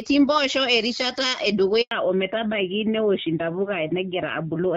Etii mpoosho erishatae dukuya o metabaiki newosh intapuka negira aabulu